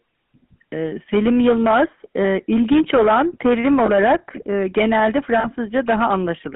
E, e, Selim Yılmaz, e, ilginç olan terim olarak e, genelde Fransızca daha anlaşılırdı.